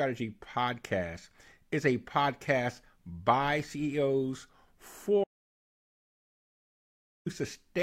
Strategy podcast is a podcast by CEOs for sustain